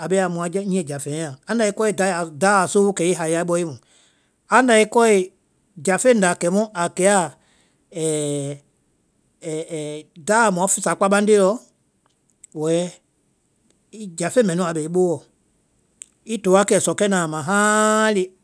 a bee ya muã ja- muã niiɛ jafeŋɛ ya, anda i kɔe daya dala soou kɛ i haya bɔe mu. Anda i kɔe jafeŋ nda amu a kea dala mɔsakpá bande yɔ, wɛɛ jafeŋ mɛnu a bɛ i booɔ, i to wa kɛ sɔkɛ a ma haŋ̍lee